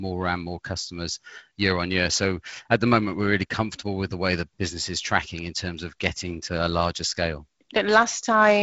more and more customers year on year. So at the moment, we're really comfortable with the way the business is tracking in terms of getting to a larger scale. The last time